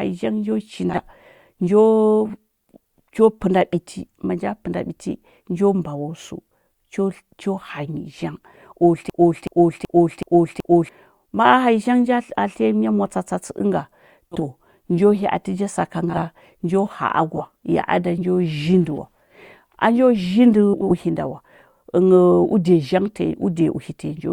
hanyi njo chi nɗa njo njo cho pənda biti, manja pənda ɓiti njo mɓawo səu, cho cho hani zhang tsiya ma hanyi zhang nja a tliya nya mwatsatsatsə ənga to njo inyaati ja sakanga njo haagwa, ya ada njo zhindi wa, a njo zhindi uhi nɗa wa, udiya zhang tanyi udiya uhi tanyi